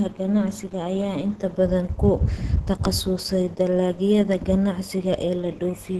ganacsiga ayaa inta badan ku takhasusay dalagyada ganacsiga ee la dhoofiyo.